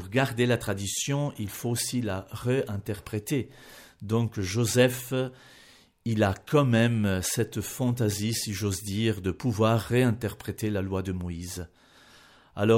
garder la tradition, il faut aussi la réinterpréter. Donc Joseph, il a quand même cette fantaisie, si j'ose dire, de pouvoir réinterpréter la loi de Moïse. Alors,